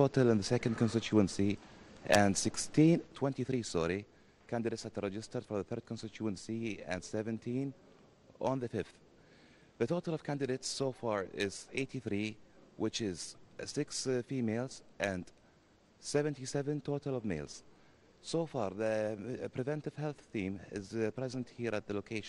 total in the second constituency, and 16, 23, sorry, candidates that are registered for the third constituency and 17 on the fifth. The total of candidates so far is 83, which is six uh, females and 77 total of males. So far, the uh, preventive health team is uh, present here at the location